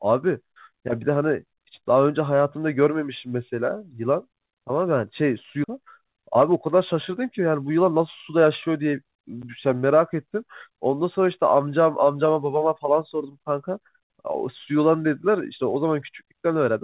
Abi ya bir de hani hiç daha önce hayatımda görmemişim mesela yılan. Tamam ben şey su kanka. Abi o kadar şaşırdım ki yani bu yılan nasıl suda yaşıyor diye sen merak ettim. Ondan sonra işte amcam, amcama, babama falan sordum kanka. O su yılan dediler. İşte o zaman küçüklükten öğrendim